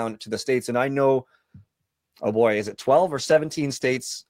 to the states. And I know, oh boy, is it 12 or 17 states